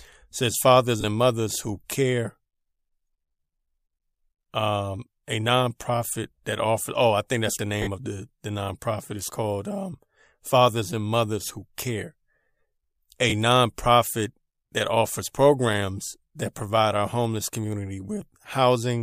Says fathers and mothers who care um, a nonprofit that offers. Oh, I think that's the name of the the nonprofit. It's called um, Fathers and Mothers Who Care. A nonprofit that offers programs that provide our homeless community with housing,